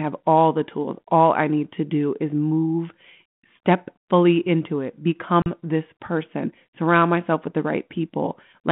have all the tools. All I need to do is move, step fully into it, become this person, surround myself with the right people,